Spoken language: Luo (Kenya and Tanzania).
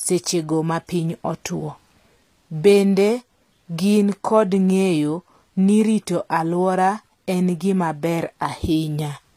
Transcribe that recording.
sechego mapiny otwo. Bende gin kod ng'eyo ni rito aluora en gima ber ahinya.